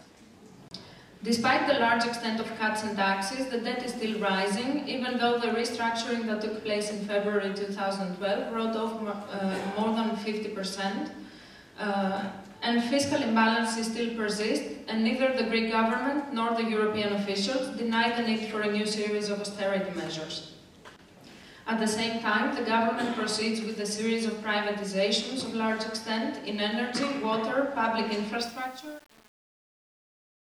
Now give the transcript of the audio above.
Despite the large extent of cuts in taxes, the debt is still rising, even though the restructuring that took place in February 2012 wrote off uh, more than 50%, uh, and fiscal imbalances still persist, and neither the Greek government nor the European officials deny the need for a new series of austerity measures. At the same time, the government proceeds with a series of privatizations of large extent in energy, water, public infrastructure and the social sectors of health